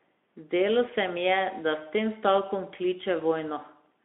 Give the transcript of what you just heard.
Zdelo se mi je, da s tem stavkom kliče vojno.